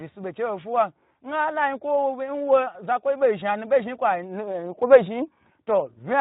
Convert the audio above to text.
visibe chei nho fuwa, nhala ginkwo nwa zakwoyi bo zhni anu ba zho yi kwa ayikwo bo zhni yi to vna